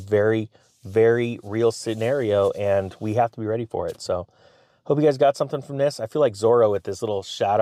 very very real scenario and we have to be ready for it so hope you guys got something from this i feel like zorro with this little shadow